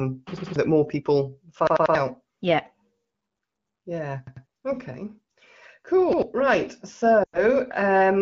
and so that more people find out. Yeah. Yeah. Okay. Cool. Right. So um,